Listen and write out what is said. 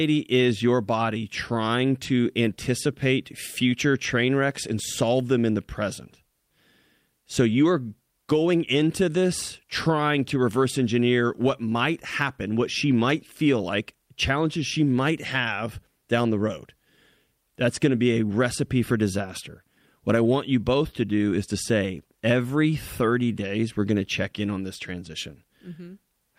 is your body trying to anticipate future train wrecks and solve them in the present. So you are going into this trying to reverse engineer what might happen, what she might feel like, challenges she might have down the road. That's going to be a recipe for disaster. What I want you both to do is to say, every 30 days, we're going to check in on this transition. Mm-hmm.